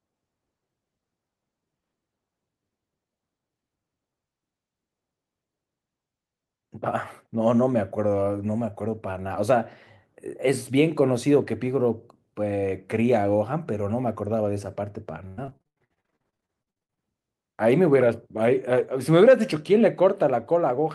Ah, no, no me acuerdo, no me acuerdo para nada. O sea, eh, es bien conocido que Picoro pues, cría a Gohan, pero no me acordaba de esa parte para nada. Ahí me hubieras, ahí- ahí- si me hubieras dicho quién le corta la cola a Gohan,